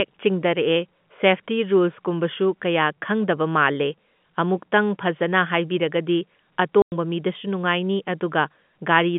ꯆꯤꯡꯗꯔꯛꯑꯦ safety ꯔꯨꯜꯁꯀꯨꯝꯕꯁꯨ ꯀꯌꯥ ꯈꯪꯗꯕ ꯃꯥꯜꯂꯦ ꯑꯃꯨꯛꯇꯪ ꯐꯖꯅ ꯍꯥꯏꯕꯤꯔꯒꯗꯤ ꯑꯇꯣꯡꯕ ꯃꯤꯗꯁꯨ ꯅꯨꯡꯉꯥꯏꯅꯤ ꯑꯗꯨꯒ